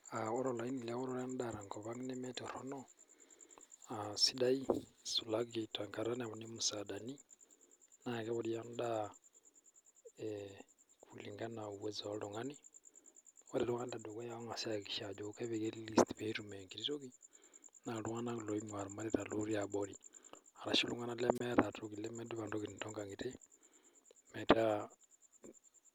Wore olaini leworoto endaa tenkop ang' nemetorrono, sidai sulaki tenkata nauni imusaadani, naa kewori endaa kulingana enaa uwezo oltungani. Wore iltunganak ledukuya oongasi ayakikisha ajo kepiki e list peetum enkiti toki, naa iltunganak loingua ilmareita lootii abori, arashu iltunganak lemeeta toki, lemedupa intokitin toonkangitie, metaa